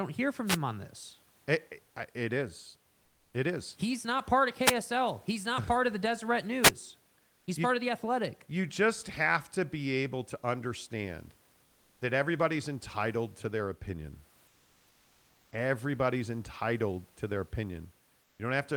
don't hear from him on this. It, it is. It is. He's not part of KSL. He's not part of the Deseret News. He's you, part of the Athletic. You just have to be able to understand that everybody's entitled to their opinion. Everybody's entitled to their opinion. You don't have to